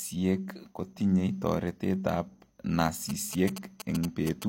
naisiek kotinye toretet ab nasisiek eng' betut